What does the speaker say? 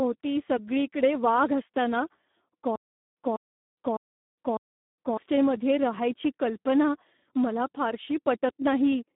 भोवती सगळीकडे वाघ असताना कॉर्बेट होमस्टेमध्ये रहायची कल्पना मला फारशी पटत नाही.